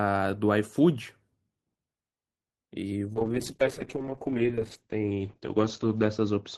do iFood e vou ver se peço aqui uma comida. Tem, eu gosto dessas opções